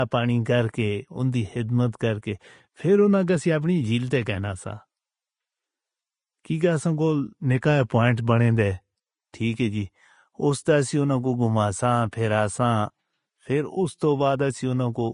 پانی کر کے، ان دی حدمت کر کے، پھر انہاں کو اپنی جھیل تے کہنا سا۔ کی کہہ سن کوڑ نکا پوائنٹ بنے دے؟ ٹھیک ہے جی، اس تاں اس ہی انہاں کو گھوماتا، پھراتا۔ پھر اس تو بعد اس ہی انہاں کو،